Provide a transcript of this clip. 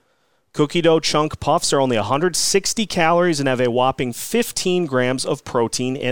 Cookie dough chunk puffs are only 160 calories and have a whopping 15 grams of protein in